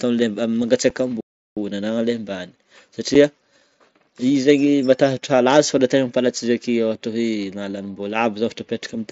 amin'ilay magnatsiaka ambo na amle ambany, satria izy zegny matahotra alazo mamparatsy izy ake na lanim-bolavo zô ra apetraka amin'ny